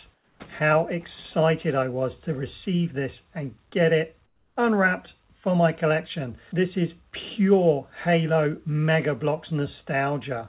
how excited I was to receive this and get it unwrapped for my collection. This is pure Halo Mega Bloks nostalgia